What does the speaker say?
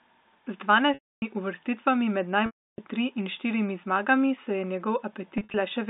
Z dvanajstimi uvrstitvami med najboljše tri in štirimi zmagami se je njegov apetit le še